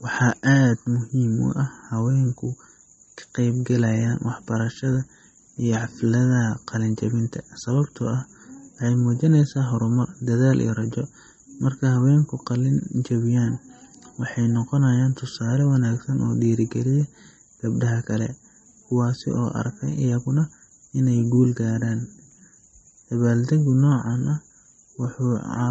Waxaa aad muhiim u ah haweenku ka qeyb galaaya wax barashada iyo xafladaha qalin jabinta, sababta oo ah waxeey muujineysa hor mar, dadaal iyo rajo, markeey haweenku qalin jabiyaan, waxeey noqonaayan tusaale wanagsan oo diiri galiyo gabdaha kale, kuwaas oo arka ayaguna ineey guul gaaran, dabaal dagu noocan ah wuxuu